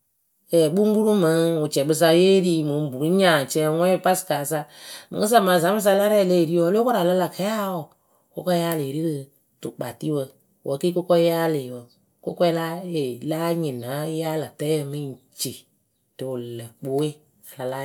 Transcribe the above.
kpuŋkpuruŋ mɨŋ wɨcɛkpɨsa yeri mɨŋ burunya, cɛŋŋwɛŋ, pasɨkasa mɨŋkɨsa ma zaŋ pɨsa la rɛ e lée ri wɔɔ olokoralɔ lä kɛɛ awʊ. Kʊkɔ yaalɩ ri rɨ tukpatɩwǝ wǝ ke kʊkɔ yaalɩ wɔɔ kʊkɔɛ ee la nyɩŋ na yaalɨtǝyǝ mɨŋ ci. rɨ wɨlǝkpɨwe a la láa